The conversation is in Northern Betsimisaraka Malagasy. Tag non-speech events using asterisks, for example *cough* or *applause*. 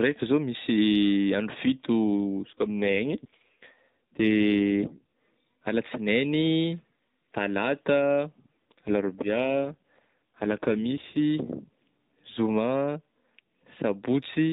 raiky zao misy *hesitation* andro fito izy ka amignay agny *noise* de: alatsinainy, talata, *noise* alarobià, alakamisy, *noise* zoma, sabotsy,